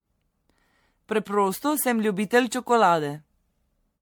Preprosto sem ljubitelj čokolade.